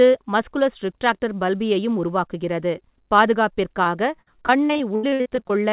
musculus retractor பல்பியையும் உருவாக்குகிறது, பாதுகாப்பிற்காக கண்ணை உள்ளிழுத்துக்கொள்ள